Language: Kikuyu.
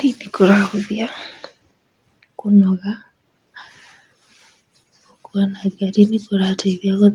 nĩ kũrahũthia, kũnoga gũkua na ngari nĩ kũrateithia